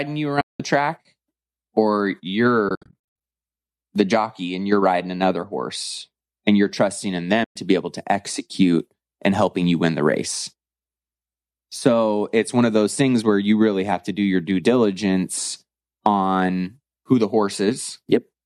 you around track or you're the jockey and you're riding another horse and you're trusting in them to be able to execute and helping you win the race. So, it's one of those things where you really have to do your due diligence on who the horse is. Yep.